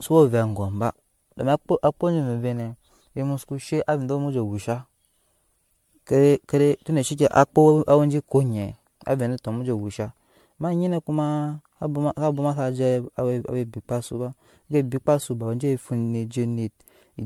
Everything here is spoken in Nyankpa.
so wei ovɛ aŋgɔm be domi akpo anje omvei-mvei ne emu soko she avɛ de emu je wusha kere-kere lunde sheke akpo awei anje koŋɛ avɛ mu je wusha amma nyine kuma sa bwoma sa. bwoma sa je awa bikpasu ba ne bikpasu ba wei enje fuje onet